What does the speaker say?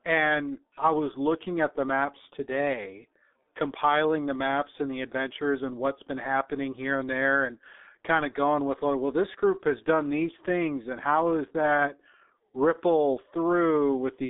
And I was looking at the maps today, compiling the maps and the adventures and what's been happening here and there, and kind of going with, like, well, this group has done these things, and how is that ripple through with these